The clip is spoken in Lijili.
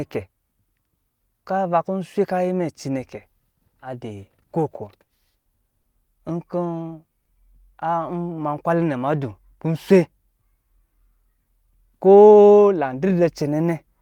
nɛkɛ kɔ ava kɔ nswe ka ayɛ mɛ cinɛ kɛ kok wa nkɔ ɔma. nkwalɛ nɛ na di ko landidrɛ cɛnɛnc